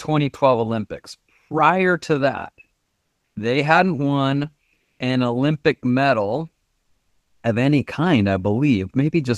2012 Olympics. Prior to that, they hadn't won an Olympic medal of any kind, I believe, maybe just